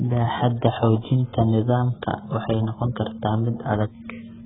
Baaxadda xoojinta nidaamka waxay noqon kartaa mid adag.